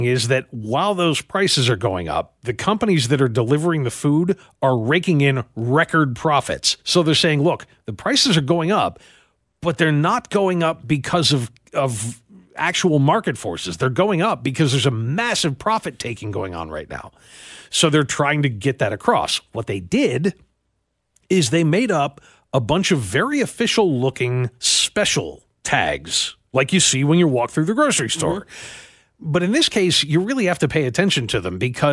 is that while those prices are going up, the companies that are delivering the food are raking in record profits. So they're saying, look, the prices are going up, but they're not going up because of, of actual market forces. They're going up because there's a massive profit taking going on right now. So they're trying to get that across. What they did is they made up a bunch of very official looking special tags like you see when you walk through the grocery mm-hmm. store. Mm-hmm. But in this case, you really have to pay attention to them because